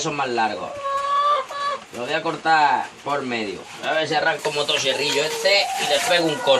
esos más largos. los voy a cortar por medio. Voy A ver si arranco motosierrillo este y le pego un corte.